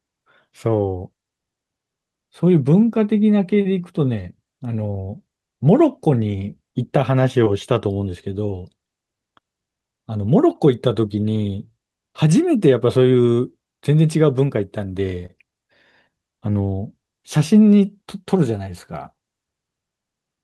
そう。そういう文化的な系でいくとね、あの、モロッコに行った話をしたと思うんですけど、あの、モロッコ行った時に、初めてやっぱそういう全然違う文化行ったんで、あの、写真にと撮るじゃないですか。